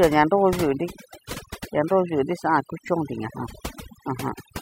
ña nro yu'unri, ña nro yu'unri xajan kuchónnri ñajan ajan.